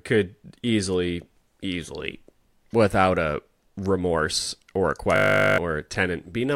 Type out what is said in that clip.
could easily, easily, without a remorse or a question or a tenant, be